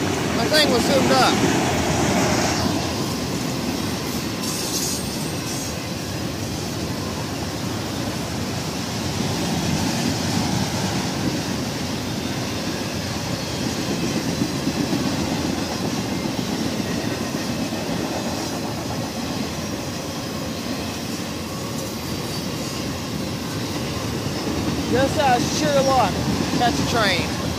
my thing was zoomed up. Just uh, sheer luck, catch a train.